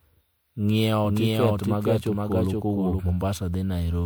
ng'iewo tiket ma gach okolokowuok mombasa dhi nairobi